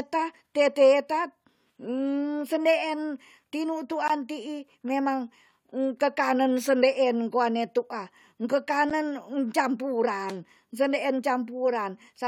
tat um sendeen tinutuan tii memang ung kekanen sendeen koa netu a ung kekanen ung campuran. sendeen campuran